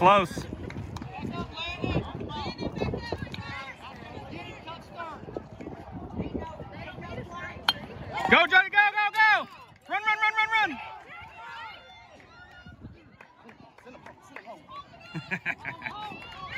close. Go, Johnny, go!